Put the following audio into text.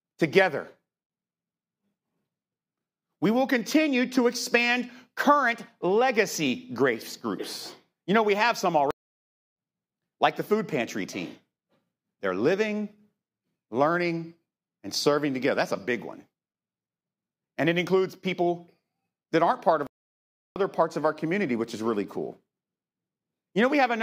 together. We will continue to expand current legacy grace groups. You know, we have some already, like the food pantry team. They're living, learning, and serving together. That's a big one. And it includes people that aren't part of other parts of our community, which is really cool. You know, we have